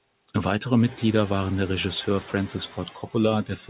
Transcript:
Weitere Mitglieder waren der Regisseur Francis Ford Coppola, der